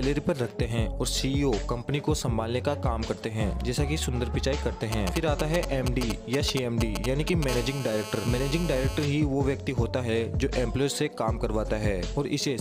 salary पर रखते हैं और सीईओ कंपनी को संभालने का काम करते हैं जैसा की सुंदर पिचाई करते हैं फिर आता है एम या सी यानी की manager managing director managing director ही वो व्यक्ति होता है जो एम्प्लॉय से काम करवाता है और इसे